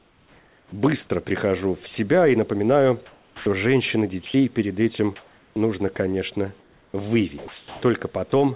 быстро прихожу в себя и напоминаю, что женщин и детей перед этим нужно, конечно, вывести. И только потом